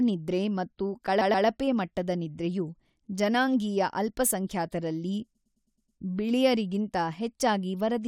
ನಿದ್ರೆ ಮತ್ತು ಕಳಪೆಮಟ್ಟದ ನಿದ್ರೆಯು ಜನಾಂಗೀಯ ಅಲ್ಪಸಂಖ್ಯಾತರಲ್ಲಿ ಬಿಳಿಯರಿಗಿಂತ ಹೆಚ್ಚಾಗಿ